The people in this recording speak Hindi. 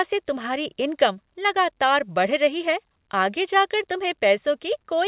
से तुम्हारी इनकम लगातार बढ़ रही है, आगे जाकर तुम्हें पैसों की कोई